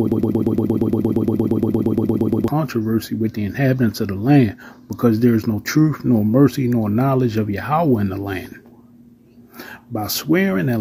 controversy with the inhabitants of the land, because there is no truth, nor mercy, nor knowledge of Yahweh in the land by swearing and